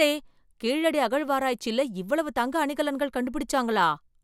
கீழடி அகழ்வாராய்ச்சியில இவ்வளவு தங்க அணிகலன்கள் கண்டுபிடிச்சாங்களா!